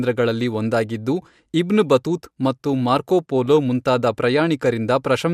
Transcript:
ಕೇಂದ್ರಗಳಲ್ಲಿ ಒಂದಾಗಿದ್ದು, Ibn Battuta ಮತ್ತು ಮಾರ್ಕೊ ಪೊಲೊ ಮುಂತಾದ ಪ್ರಯಾಣಿಕರಿಂದ